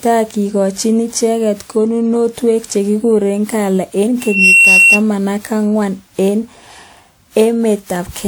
kikochini icheket kunonuiwek chekikure gala enge kenyit ab tamanwagik aeng aka aeng eng emet ab